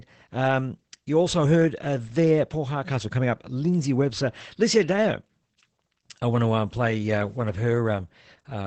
Um, you also heard uh, there Paul Hardcastle coming up, Lindsay Webster, Licia Deo. I want to play one of her um,